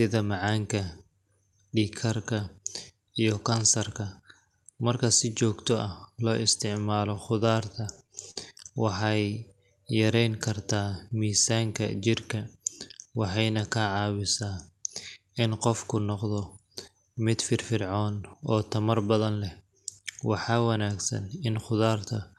brokkoligu waxay bixiyaan nafaqooyin gaar ah oo kala duwan, taas oo ka dhigaysa mid lagama maarmaan u ah cunto-maalmeedka qofka. Ku darista khudaarta cuntooyinka carruurta iyo dadka waaweyn waxay si weyn u kordhisaa caafimaadka guud, waxaana laga hortagi karaa cayilka iyo cudurrada la xiriira. Waxaa muhiim ah in khudaarta la isticmaalo ay noqoto mid nadiif ah, si wanaagsan loo dhaqay,